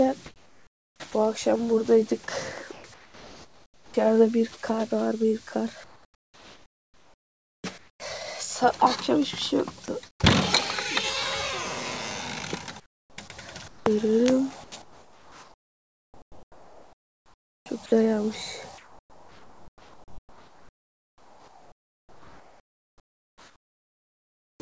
Bu akşam buradaydık. Dışarıda bir kar var, bir kar. Sa akşam hiçbir şey yoktu. Dırırım. Çok güzel yağmış.